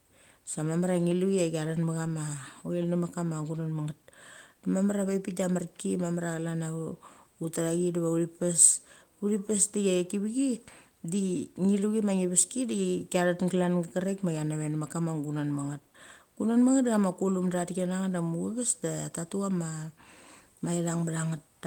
sa mamar cha ngi lu chi chanen ma chama oil nemet kama gununmet nget. Mamar a ve pik da marki mamar cha chlan ut tathi diva uthi pes uthi pes de kivi chi ngi luchi ma ngi ves ki de kianen klan ke raek ma chi nave nemen kama gununmetnget. Gununmetnget da cha ma kulumda tha ti kena nget da muchaves da ta tu chama, ma ithung btha nget